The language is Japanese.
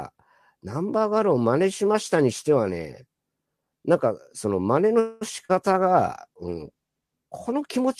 ナンバーガールを真似しましたにしてはねなんかその真似の仕方が、うん、この気持